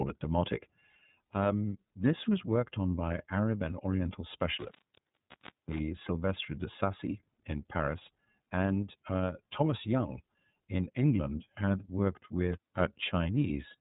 it Demotic. Um, this was worked on by Arab and Oriental specialists, Silvestre de Sacy in Paris and uh, Thomas Young in England had worked with a Chinese